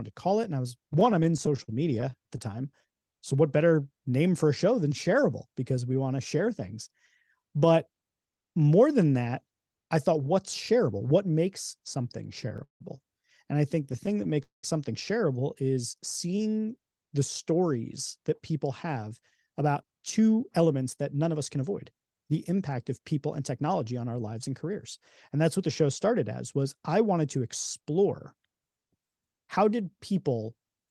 to call it. And I was one, I'm in social media at the time. So what better name for a show than shareable because we want to share things. But more than that, I thought, what's shareable? What makes something shareable? And I think the thing that makes something shareable is seeing the stories that people have about two elements that none of us can avoid the impact of people and technology on our lives and careers. And that's what the show started as was I wanted to explore how did people